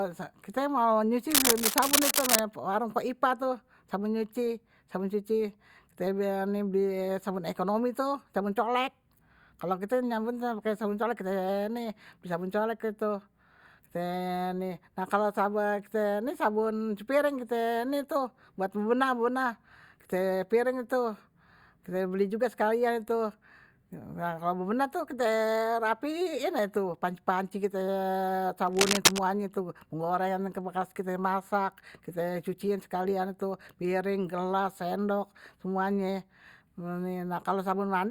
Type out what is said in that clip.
kite mau nyuci nih kite beli sabun deh tuh warung pok ipah, sabun nyuci sabun cuci, kite beli ini tuh sabun ekonomi sabun colek, kalo kite nyabun pake sabun colek kite beli sabun colek deh tuh, nah kalo sabun cuci piring kite ni tuh buat bebenah bebenah kite piring deh tuh kite beli juga sekalian deh tuh, nah kalo bebenah kite rapiin aje tuh panci panci kite sabunin semuanye tuh, penggorengan bekas kite masak, kite cuciin sekalian tuh. piring gelas sendok, semuanye nah kalo sabun mandi